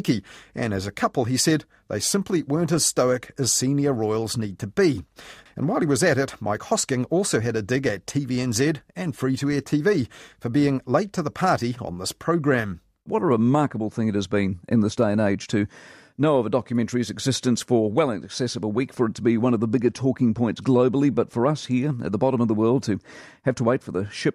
And as a couple, he said, they simply weren't as stoic as senior royals need to be. And while he was at it, Mike Hosking also had a dig at TVNZ and free to air TV for being late to the party on this programme. What a remarkable thing it has been in this day and age to know of a documentary's existence for well in excess of a week for it to be one of the bigger talking points globally, but for us here at the bottom of the world to have to wait for the ship